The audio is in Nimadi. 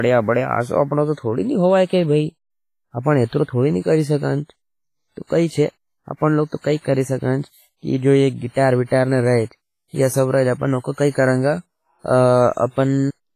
भड़िया थोड़ी ना होवे भाई। अपन इतना थोड़ी ना करत सकत। तो कई छे अपन लोग तो करात स्केंच। की यह जो गिटार विटर जो नी लाई। ये सब आप तब करूँगा। अपन